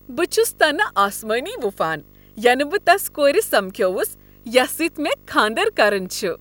بہ چھُس تنہ اسمٲنۍ وپھان ینہ بہ تس کورِ سمکھیوس یس سۭتۍ مےٚ کھاندر کرُن چھُ۔